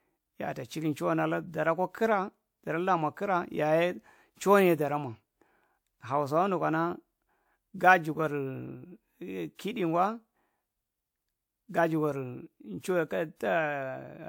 ya atta chiri nchuwan allan darakwakira ɗoratamwa kira yahyae nchuhwan yae dara mwa hausawa nu kana gaajigor kidi gwa gajigwar chuwae kattaa